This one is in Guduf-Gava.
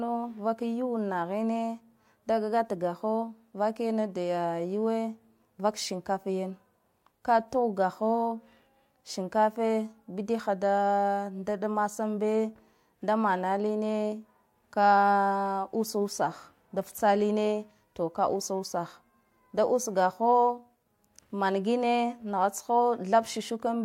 kino vak yuwe naha ine da gatgaho vakina da yuwe vak shinkafe yane, ka tuhgaho shinkafe bidigha da ndaɗ masanbe da manaline ka usa usaha dafsaline to ka usa usa hha da, usgahho mangine naha tsho thab shushukambe